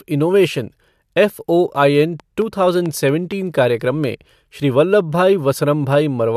innovation FOIN two thousand seventeen कार्यक्रम में श्री वल्लभभाई वसरमभाई